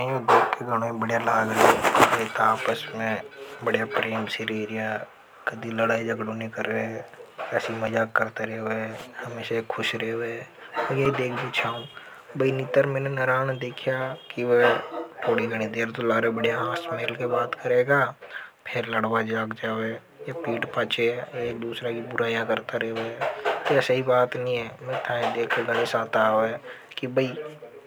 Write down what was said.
यो देख के गणों बढ़िया लाग़ रियो, प्रेम से रहे हूँ, कदी लड़ाई जगड़ों नहीं कर रहे हूँ। ऐसी मज़ाग करते रहे हूँ, हमेशे खुश रेवे मु भी यही देख भी चाहूँ। बई नितर मैंने नरान देखिया कि वे लार बढ़िया हास मिल के बात करेगा लड़बा लाग जावे या पीट पचे एक दूसरा की बुराइया करता रेवे या सही बात नि हे।